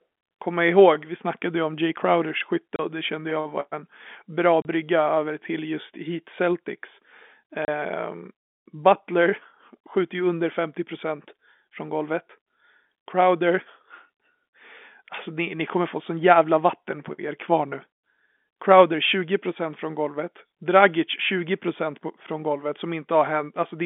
komma ihåg, vi snackade ju om Jay Crowders skytte och det kände jag var en bra brygga över till just Heat Celtics. Butler skjuter ju under 50% från golvet. Crowder Alltså ni, ni kommer få sån jävla vatten på er kvar nu. Crowder 20% från golvet. Dragic 20% på, från golvet som inte har hänt. Alltså det